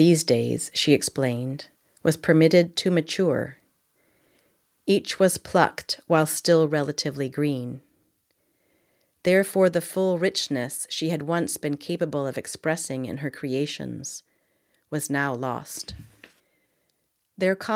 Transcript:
these days, she explained, was permitted to mature. Each was plucked while still relatively green. Therefore, the full richness she had once been capable of expressing in her creations was now lost. Their